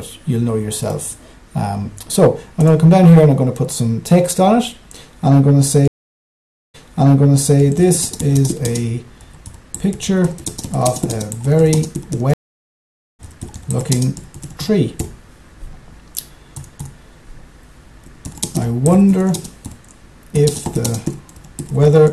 but you'll know yourself um, so I'm going to come down here and I'm going to put some text on it. And I'm going to say this is a picture of a very wet looking tree. I wonder if the weather